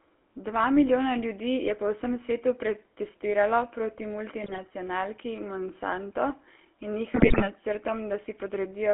Dva milijona ljudi je po vsem svetu protestiralo proti multinacionalki Monsanto in njihovim načrtom, da si podredijo